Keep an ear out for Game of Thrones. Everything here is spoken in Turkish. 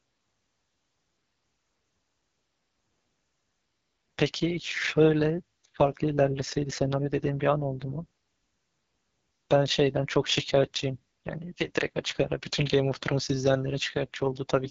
Peki şöyle farklı ilerleseydi senaryo dediğim bir an oldu mu? Ben şeyden çok şikayetçiyim. Yani di- direkt açık ara bütün Game of Thrones izleyenlerin şikayetçi olduğu tabii